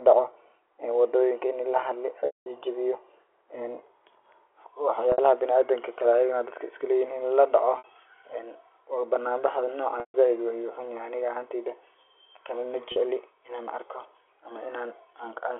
dhaco, wadooyinka in la ha, jijibiyo, waxyaalaha bina'aadinka kale ayigana dadka iska leyihiin in la dhaco. banaanbaxda nocaan zaaid ayuu u hun yahay. Aniga ahaantayda kani ma jacli inan arko ama inan aan